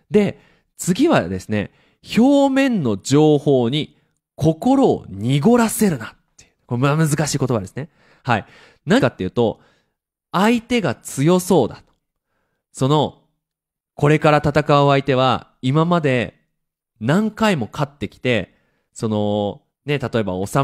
で次はですね表面の情報に心を濁らせるなっていうこれ難しい言葉ですねはい何かっていうと相手が強そうだそのこれから戦う相手は今まで何回も勝ってきてそのね例えばお